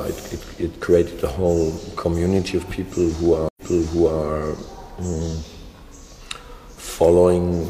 it, it, it, created a whole community of people who are mm, following